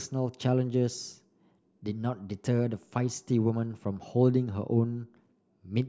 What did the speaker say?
personal challenges did not deter the feisty woman from holding her own meet